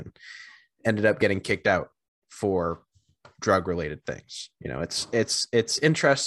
And ended up getting kicked out for drug related things you know it's it's it's interesting